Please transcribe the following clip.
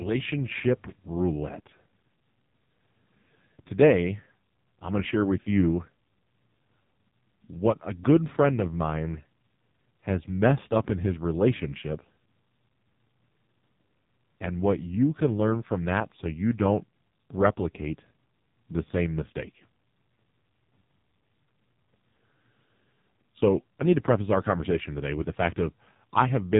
Relationship Roulette. Today, I'm going to share with you what a good friend of mine has messed up in his relationship and what you can learn from that so you don't replicate the same mistake. So, I need to preface our conversation today with the fact of I have been